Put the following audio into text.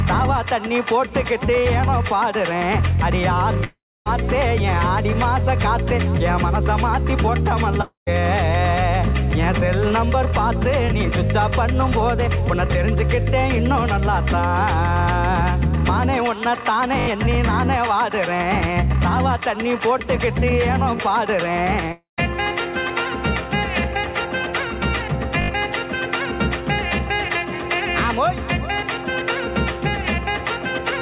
தாவா தண்ணி போட்டுக்கிட்டு ஏனோ பாடுறேன் அடி ஆத்தே ஆத்த காத்து என் மனசை மாத்தி போட்ட மல்லாக்கு என் செல் நம்பர் பார்த்து நீ சுச்சா பண்ணும் போதே உன்னை தெரிஞ்சுக்கிட்டேன் இன்னும் நல்லா தான் மானே உன்னை தானே எண்ணி நானே வாடுறேன் தாவா தண்ணி போட்டுக்கிட்டு ஏனோ பாடுறேன் ஆமோய்